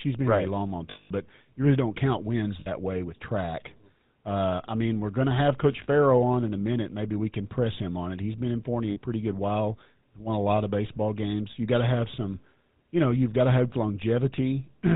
she's been right. here a long, long but you really don't count wins that way with track. Uh, I mean, we're going to have Coach Farrow on in a minute. Maybe we can press him on it. He's been in Forney pretty good while. Won a lot of baseball games. You got to have some, you know, you've got to have longevity